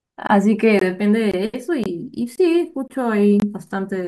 Así que depende de eso y, y sí, escucho ahí bastante